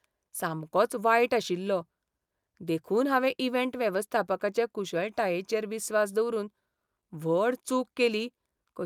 सामकोच वायटआशिल्लो. देखून हांवें इव्हेंट वेवस्थापकाचे कुशळटायेचेर विस्वास दवरून व्हड चूक केली